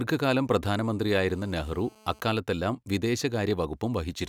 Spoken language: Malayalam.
ദീർഘകാലം പ്രധാനമന്ത്രിയായിരുന്ന നെഹ്റു അക്കാലത്തെല്ലാം വിദേശകാര്യ വകുപ്പും വഹിച്ചിരുന്നു.